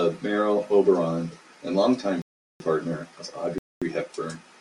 of Merle Oberon and longtime partner of Audrey Hepburn.